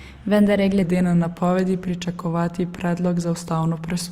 Vendar je glede na napovedi pričakovati predlog za ustavno